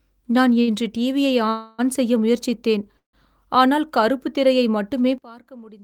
நான் இன்று டிவியை ஆன் செய்ய முயற்சித்தேன் ஆனால் கருப்பு திரையை மட்டுமே பார்க்க முடிந்தது.